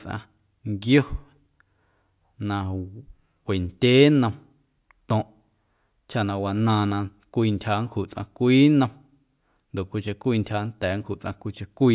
tsꞌaⁿ nquio na wendyee nnom to̱ⁿꞌ chaꞌ na wanaaⁿ na cwii ntyja nncjuꞌ tsꞌaⁿ cwii nnom ndoꞌ cwiicheⁿ cwii ntyja nnda̱a̱ nncjuꞌ tsꞌaⁿ cwiicheⁿ cwii